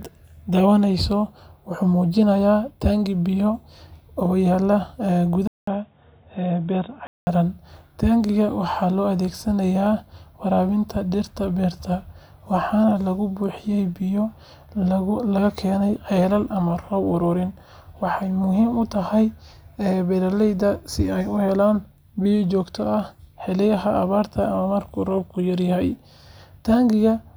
daawaneyso wuxuu muujinayaa taangi biyo oo yaalla gudaha beer cagaaran. Taangigan waxaa loo adeegsadaa waraabinta dhirta beerta, waxaana lagu buuxiyaa biyo laga keeno ceelal ama roob ururin. Waxay muhiim u tahay beeraleyda si ay u helaan biyo joogto ah xilliyada abaarta ama marka roobku yaryahay. Taangiga